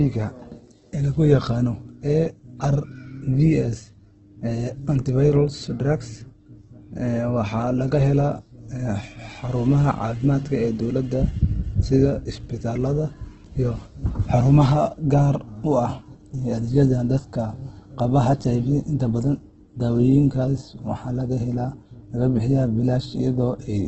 ee loo yaqaan ARVs Antiretroviral Drugs waxaa laga helaa xarumaha caafimaadka ee dowladda sida isbitaallada iyo xarumaha gaar ah oo u adeegaya dadka qaba HIV. Inta badan daawooyinkaas waxaa lagu bixiyaa bilaash iyadoo ay